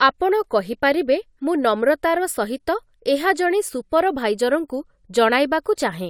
ଆପଣ କହିପାରିବେ, 'ମୁଁ, ନମ୍ରତାର ସହିତ, ଏହା ଜଣେ ସୁପରଭାଇଜରଙ୍କୁ କଣାଇବାକୁ ଚାହେଁ ।